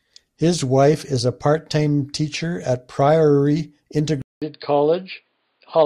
His wife is a part-time teacher at Priory Integrated College,